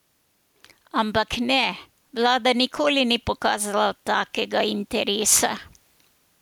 Ampak ne, vlada nikoli ni pokazala takega interesa.